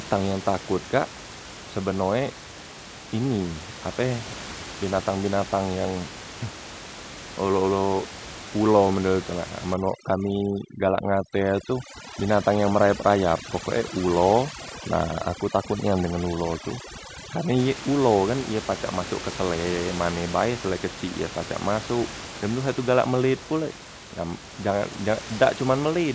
binatang yang takot kak sebeno e ini ape binatang- binatang yang olo- olo ulo menorot tu na menorot kami galak ngate tu binatang yang galak merayap- rayap pokoke ulo, nah aku takot nian dengan ulo tu, karne ye ulo kan ye pacak masuk ke sele mane bae, sele kecik ye pacak masuk, dem tu he galak melet pulek, nam jangan ja dak cuman melet,